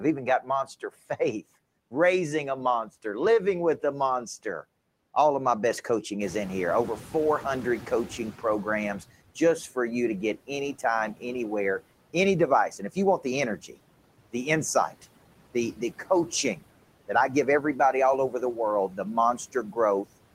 even got Monster Faith, Raising a Monster, Living with a Monster. All of my best coaching is in here. Over 400 coaching programs just for you to get anytime, anywhere, any device. And if you want the energy, the insight, the, the coaching, that I give everybody all over the world, the Monster Growth